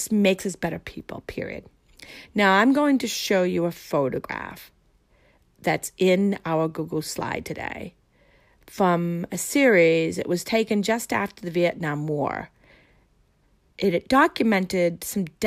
makes us better people, period. Now, I'm going to show you a photograph that's in our Google slide today from a series. It was taken just after the Vietnam War. It documented some